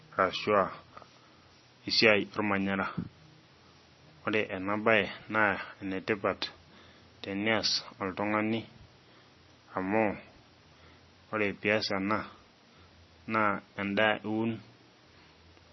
arashua esiai ormanyara ore ena baye naa enetipat teneas oltung'ani amu ore piyas ena naa endaa iun